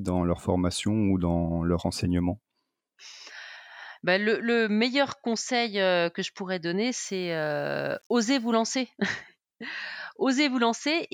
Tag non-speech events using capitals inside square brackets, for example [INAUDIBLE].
dans leur formation ou dans leur enseignement bah, le, meilleur conseil euh, que je pourrais donner, c'est osez vous lancer. [LAUGHS] osez vous lancer